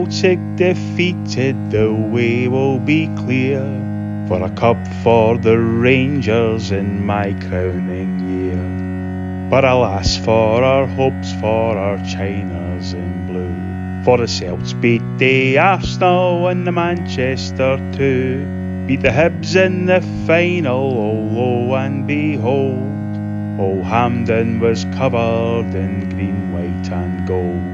Celtic defeated, the way will be clear for a cup for the Rangers in my crowning year. But alas for our hopes, for our Chinas in blue, for the Celts beat the Arsenal and the Manchester too, beat the Hibs in the final, oh lo and behold, old Hampden was covered in green, white and